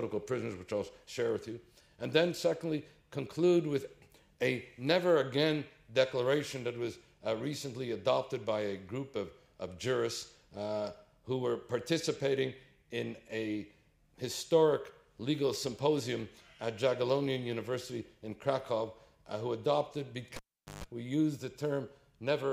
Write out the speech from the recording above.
political prisoners, which I'll share with you. And then, secondly, conclude with a never again declaration that was uh, recently adopted by a group of, of jurists uh, who were participating in a historic legal symposium at Jagiellonian University in Krakow, uh, who adopted because we use the term never